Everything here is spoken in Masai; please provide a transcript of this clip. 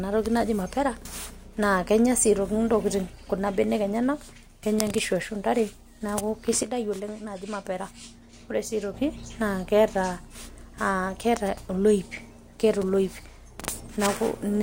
ena toki naji mapera naa kenya sii aitoki ntokitin kuna benek enyenak, kenya nkishu ashua ntare neeku keisiadai oleng naaji mapera. Ore sii aitoki naa keeta oloip, keeta oloip neeku ina